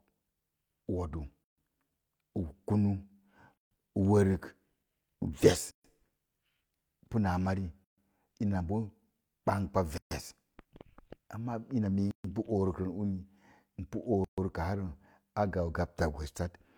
woduu, kunun, wórik res amma ina m- n pa oorik rən uni n pu oorəkaa rə gblata wessat.